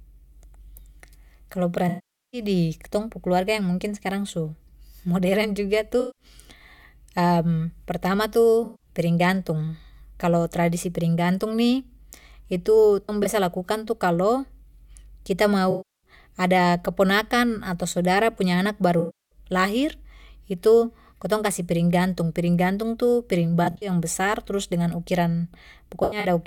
Kalo peran di kitong pu keluarga yang mungkin skarang su modern juga tu pertama tu piring gantung kalo tradisi piring gantung ni itu tong biasa lakukan tu kalo kita mau ada keponakan ato sodara punya anak baru lahir itu kasih piring gantung piring gantung tu piring batu yang besar trus dengan ukiran pokoknya ada